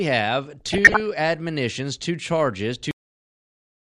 have two admonitions, two charges, two